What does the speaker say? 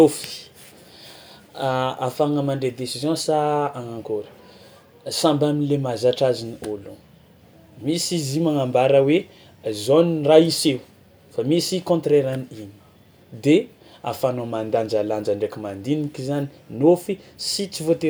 Nôfy ahafahagna mandray décision sa hagnakôry? Samby am'le mahazatra azy ny ôlogno, misy izy magnambara hoe zao ny raha hiseho fa misy contraire-n'iny de ahafahanao mandanjalanja ndraiky mandiniky zany nôfy sy tsy voatery